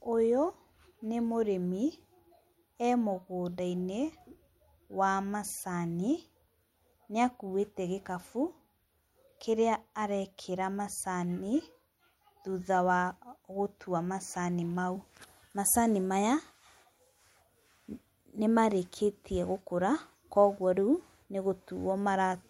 Ũyũ nĩ mũrĩmi, e mũgũnda-inĩ wa macani, nĩ akuĩte gĩkabũ kĩrĩa arekĩrĩa macani thutha wa gũtua macani mau. Macani maya nĩ marĩkĩtie gũkũra kwoguo rĩu nĩ gũtuo maratuo